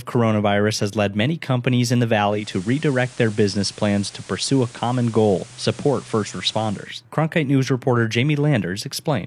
coronavirus has led many companies in the valley to redirect their business plans to pursue a common goal support first responders. Cronkite News reporter Jamie Landers explains.